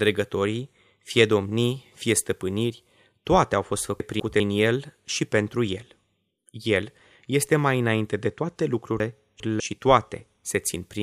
dregătorii, fie domnii, fie stăpâniri, toate au fost făcute prin el și pentru el. El este mai înainte de toate lucrurile și toate se țin prin